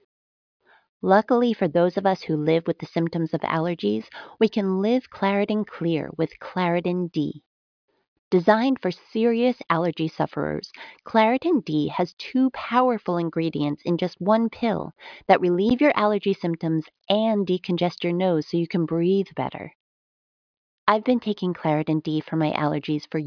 Luckily for those of us who live with the symptoms of allergies, we can live Claritin clear with Claritin D. Designed for serious allergy sufferers, Claritin D has two powerful ingredients in just one pill that relieve your allergy symptoms and decongest your nose so you can breathe better. I've been taking Claritin D for my allergies for